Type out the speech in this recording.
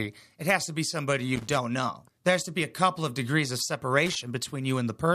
it has to be somebody you don't know. There has to be a couple of degrees of separation between you and the